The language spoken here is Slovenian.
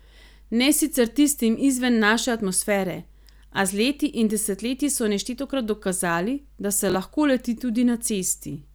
Ne sicer tistim izven naše atmosfere, a z leti in desetletji so neštetokrat dokazali, da se lahko leti tudi na cesti.